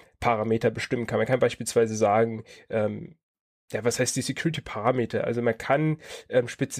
ähm, bestimmen kann. Man kann beispielsweise sagen, ähm, ja, was heißt die Security-Parameter? Also man kann ähm,